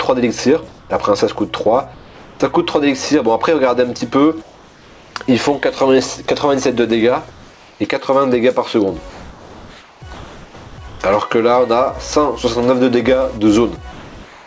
3 d'élixir, la princesse coûte 3, ça coûte 3 d'élixir, bon après regardez un petit peu, ils font 97 de dégâts et 80 dégâts par seconde. Alors que là, on a 169 de dégâts de zone.